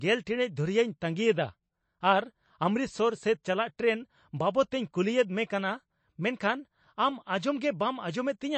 ᱑᱐ ᱴᱤᱲᱤᱡ ᱫᱷᱩᱨᱤᱭᱟᱹᱧ ᱛᱟᱸᱜᱤ ᱮᱫᱟ ᱟᱨ ᱚᱢᱨᱤᱥᱴᱟᱨ ᱥᱮᱫ ᱪᱟᱞᱟᱜ ᱴᱨᱮᱱ ᱵᱟᱵᱚᱫ ᱛᱮᱧ ᱠᱩᱞᱤᱭᱮᱫ ᱢᱮ ᱠᱟᱱᱟ ᱢᱮᱱᱠᱷᱟᱱ ᱟᱢ ᱟᱸᱡᱚᱢᱜᱮ ᱵᱟᱢ ᱟᱸᱡᱚᱢᱮᱫ ᱛᱤᱧᱟ